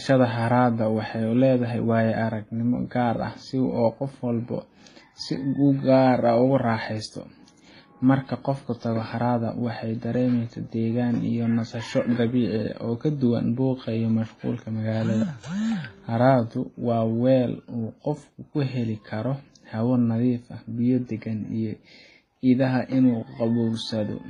haraada waxeey ledahay waayo aragnimo gaar ah si uu qof walbo si ugaar ah u raxeesto, marka qofka uu haraada waxaa dareemeysa dagnaan iyo nasasho dabiici ah kaduban buuqa iyo mashquulka magaalada, haraadu waa weel uu qofka kuheli karo hawo nadiif ah, biyo nadiif ah iyo inuu qaboobsado,